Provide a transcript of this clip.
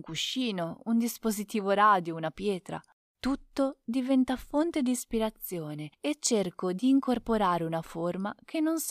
cuscino, un dispositivo radio, una pietra. Tutto diventa fonte di ispirazione e cerco di incorporare una forma che non